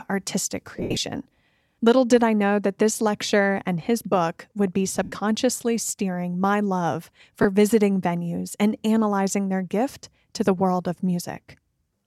artistic creation. Little did I know that this lecture and his book would be subconsciously steering my love for visiting venues and analyzing their gift to the world of music.